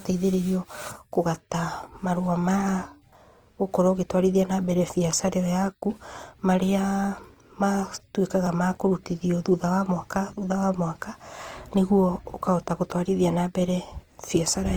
ũgateithĩrĩrio kũgata marũa ma gũkorwo ũgĩtwarithia na mbere biacara ĩo yaku, marĩa matuĩkaga makũrutithio thutha wa mwaka thutha wa mwaka, nĩguo ũkahota gũtwarithia na mbere biacara